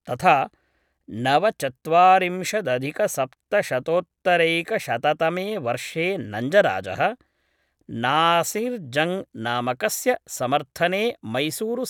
तथा नवचत्वारिंशदधिकसप्तशतोत्तरैकशततमे वर्षे नञ्जराजः, नासिर्जङ्ग् नामकस्य समर्थने मैसूरुसेनां